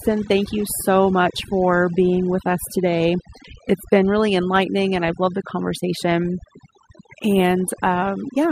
Kristin, thank you so much for being with us today. It's been really enlightening and I've loved the conversation. And um, yeah,